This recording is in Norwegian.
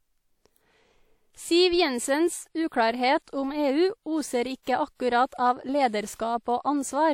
Siv Jensens uklarhet om EU oser ikke akkurat av lederskap og ansvar.